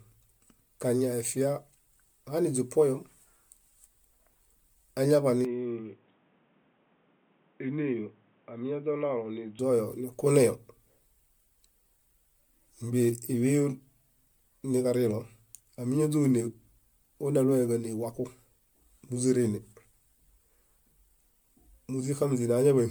kañaefia hani źipuoyom, añaḃanineeyo amiñaźonalo niźoyo nikuneyo, nimbie níḃeyo nikariron, amiñaźoné waneɭoya káne waku miźixaminé añaḃanihuyen,